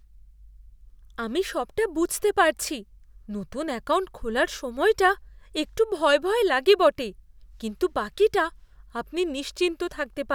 আমি সবটা বুঝতে পারছি। নতুন অ্যাকাউন্ট খোলার সময়টা একটু ভয় ভয় লাগে বটে, কিন্তু বাকিটা আপনি নিশ্চিন্ত থাকতে